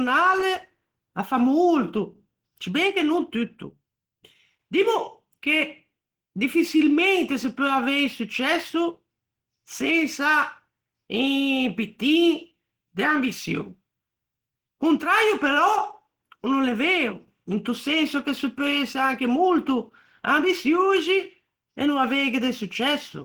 personale a fa molto, sciben che no tutto. Dimmo che diffiçilmente se peu avei successo sensa un pittin d'ambiçion. O conträio però o no l'é veo, into senso che se peu ëse anche molto ambiçioxi, e no aveighe do successo.